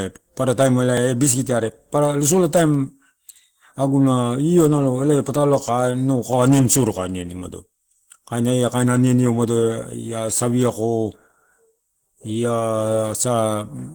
ai paparataim eh biscuit are losola taim aguna io nalo elai a- aniani soro kai aniani, kaina eh kain aniani umado eh ia sovioko ia sa